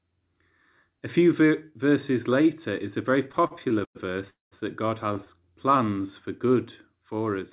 A few ver- verses later is a very popular verse that God has plans for good for